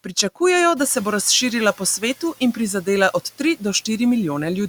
Pričakujejo, da se bo razširila po svetu in prizadela od tri do štiri milijone